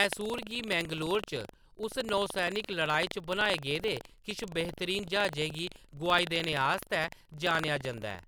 मैसूर गी मैंगलोर च उस नौसैनिक लड़ाई च बनाए गेदे किश बेहतरीन ज्हाजें गी गोआई देने आस्तै जानेआ जंदा ऐ।